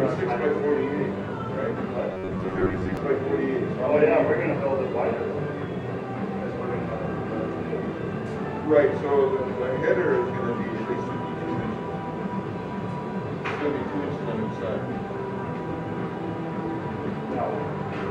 by 48, right? It's 36 by 48. Oh, yeah, we're going to build it wider. Right, so the, the header is going to be at least 52 inches. It's going to be 2 inches on each side. No.